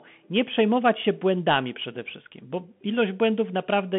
Nie przejmować się błędami przede wszystkim, bo ilość błędów naprawdę